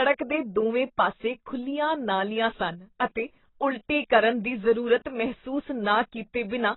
ਸੜਕ ਦੇ ਦੋਵੇਂ ਪਾਸੇ ਖੁੱਲ੍ਹੀਆਂ ਨਾਲੀਆਂ ਸਨ ਅਤੇ ਉਲਟੀ ਕਰਨ ਦੀ ਜ਼ਰੂਰਤ ਮਹਿਸੂਸ ਨਾ ਕੀਤੇ ਬਿਨਾਂ